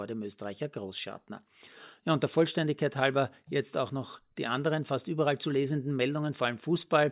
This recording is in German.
dem Österreicher Großschartner. Ja, und der Vollständigkeit halber jetzt auch noch die anderen fast überall zu lesenden Meldungen, vor allem Fußball.